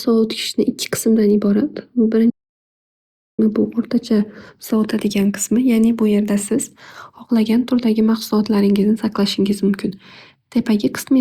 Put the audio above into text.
sovutgichni ikki qismdan iborat. Birinchi bu o'rtacha sovutadigan qismi yani bu yerda iz hohlagan turdagi mahsulotlaringizni saqlashingiz mumkin. Tepagi qismi